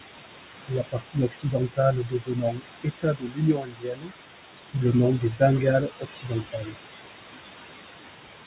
La partie occidentale devenant État de l'Union indienne, sous le nom de Bengale-Occidental.